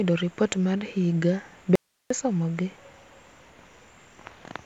ripot mar higa ,be isesomogi ?